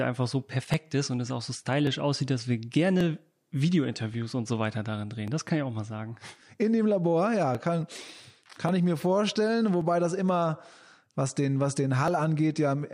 da einfach so perfekt ist und es auch so stylisch aussieht, dass wir gerne Videointerviews und so weiter darin drehen. Das kann ich auch mal sagen. In dem Labor, ja, kann, kann ich mir vorstellen, wobei das immer was den, was den Hall angeht, ja